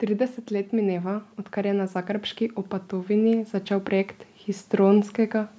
Trideset let mineva, odkar je na zagrebški Opatovini začel projekt histrionskega